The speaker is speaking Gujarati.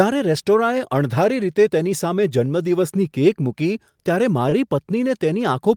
જ્યારે રેસ્ટોરાંએ અણધારી રીતે તેની સામે જન્મદિવસની કેક મૂકી ત્યારે મારી પત્નીને તેની આંખો